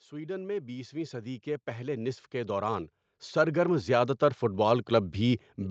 Sweden میں بیسویں صدی کے پہلے نصف کے دوران سرگرم زیادہ تر فٹ بال کلب بھی